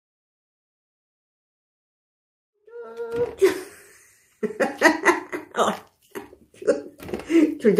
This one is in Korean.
짜자잔잔. 쭉쭉쭉쭉. 어, 줄도